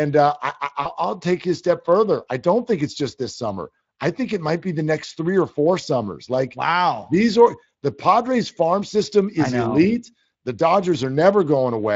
uh, I, will take you a step further. I don't think it's just this summer. I think it might be the next three or four summers. Like, wow, these are the Padres farm system is elite. The Dodgers are never going